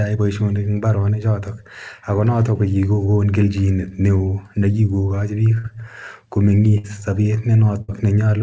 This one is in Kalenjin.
yae poishonik eng' mbaronichotok ako notok ko kikokon kelchinet ne oo ne kiko kachi piik komeng'is sapet notok ne